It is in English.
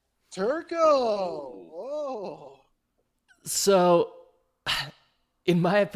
Turco. Oh. So, in my